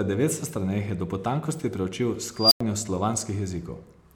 devetsto straneh, je do potankosti preučil skladnjo slovanskih jezikov.